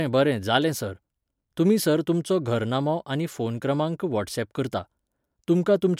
बरें जालें सर. तुमी सर तुमचो घर नामो आनी फोन क्रमांक वॉट्सएप करतां. तुमकां तुमची